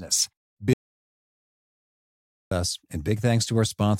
Big us, and big thanks to our sponsors.